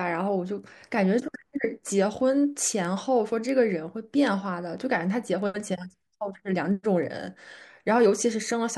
然后我就感觉就是结婚前后说这个人会变化的，就感觉他结婚前后是两种人。然后，尤其是生了小